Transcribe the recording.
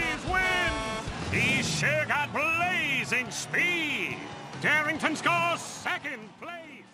sure got blazing speed. Darington scores second place.